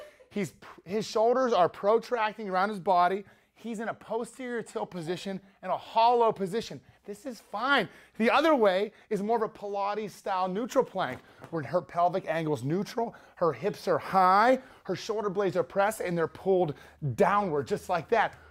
He's, his shoulders are protracting around his body. He's in a posterior tilt position and a hollow position. This is fine. The other way is more of a Pilates style neutral plank where her pelvic angle is neutral, her hips are high, her shoulder blades are pressed and they're pulled downward just like that.